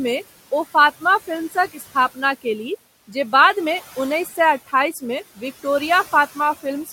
मे ओ फातमा फिल्म्सक स्थापना कयलीह जे बादमे उन्नैस सए अठाइस मे विक्टोरिया फातमा फिल्म्स